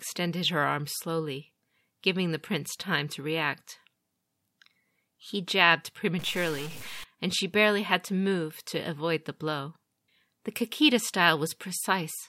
extended her arm slowly, giving the prince time to react. He jabbed prematurely, and she barely had to move to avoid the blow. The Kakita style was precise,